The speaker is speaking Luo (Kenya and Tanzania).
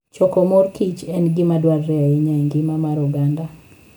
Choko mor kich en gima dwarore ahinya e ngima mar oganda.